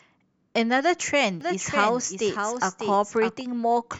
another trend is how states are cooperating more